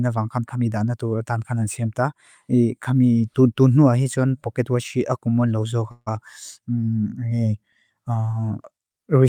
na vangkam kami danatua dan kanan tsemta. Kami tunua hitzon Pocket Watch yi agumon lozoga.